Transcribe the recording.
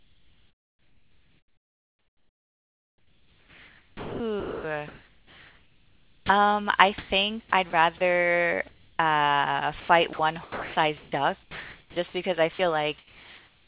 Ooh. Um, I think I'd rather uh fight one horse-sized duck just because I feel like